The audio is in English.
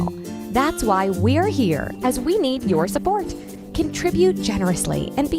That's why we're here, as we need your support. Contribute generously and be